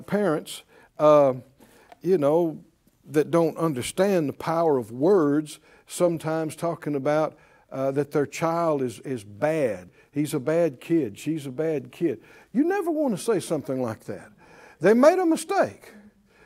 parents, uh, you know, that don't understand the power of words, sometimes talking about uh, that their child is, is bad. He's a bad kid. She's a bad kid. You never want to say something like that. They made a mistake,